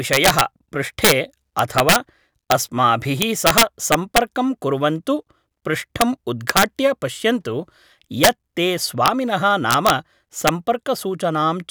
विषयः' पृष्ठे अथवा 'अस्माभिः सह सम्पर्कं कुर्वन्तु' पृष्ठं उद्घाट्य पश्यन्तु यत् ते स्वामिनः नाम सम्पर्कसूचनां